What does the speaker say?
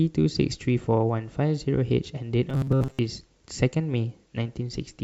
two six three four one five Zero H and Date of birth IS Second May nineteen sixty